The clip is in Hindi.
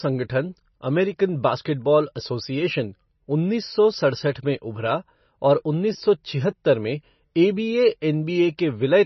संगठन, अमेरिकन बास्केटबॉल एसोसिएशन, उन्नीस सौ सड़सठ में उभरा और उन्नीस सौ छहत्तर में एबीए एनबीए के विलय